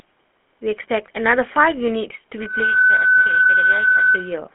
we expect another five units to be placed for auction for the rest of the year